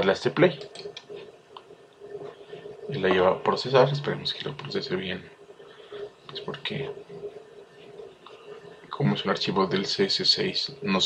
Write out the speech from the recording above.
a este play. Y la lleva a procesar. Esperemos que lo procese bien. Es porque como es un archivo del CS6, no